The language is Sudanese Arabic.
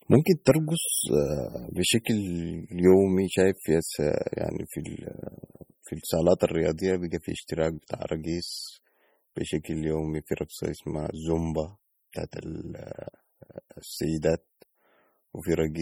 ممكن ترقص بشكل يومي شايف في هسع في الصالات الرياضية في اشتراك بتاع رقيص بشكل يومي في رقصة اسمها زومبه بتاعت السيدات وفي